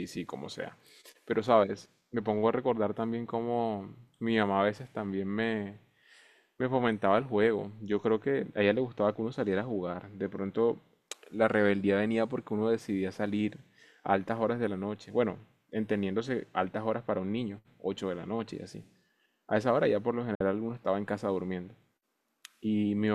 sí, como sea. Pero sabes, me pongo a recordar también cómo mi mamá a veces también me, Me fomentaba el juego. Yo creo que a ella le gustaba que uno saliera a jugar. De pronto la rebeldía venía porque uno decidía salir a altas horas de la noche. Bueno, entendiéndose altas horas para un niño, ocho de la noche y así. A esa hora ya por lo general uno estaba en casa durmiendo. Y mi